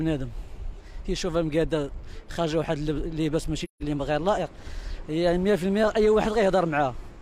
بنادم كيشوفها مقاده خارجه واحد اللباس ماشي اللي غير لائق يعني 100% اي واحد غيهضر معاها